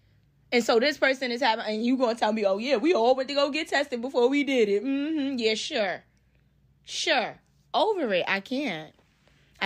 And so this person is having and you gonna tell me, oh yeah, we all went to go get tested before we did it. Mm-hmm. Yeah, sure. Sure. Over it. I can't. I